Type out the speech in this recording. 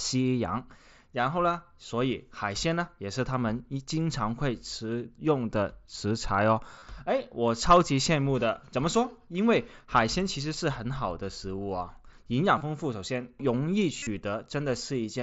西洋，然后呢，所以海鲜呢也是他们一经常会食用的食材哦。哎，我超级羡慕的，怎么说？因为海鲜其实是很好的食物啊。营养丰富，首先容易取得，真的是一件